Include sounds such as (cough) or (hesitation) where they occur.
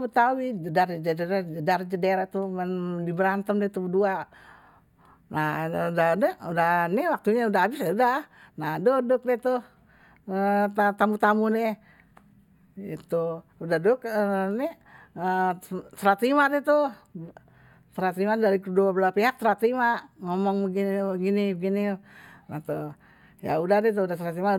betawi. Jadar jadar itu. maen die berantem tu, berdua. Nah, udah, udah. Ini waktunya udah habis, udah. Nah, duduk deh tuh. Tamu-tamu nih gitu. Udah duduk. Ini. Serah terima itu. Serah terima dari kedua belah pihak serah terima. (hesitation) Ngomong begini, begini. Nah, tuh. Ya, udah deh tuh. Serah terima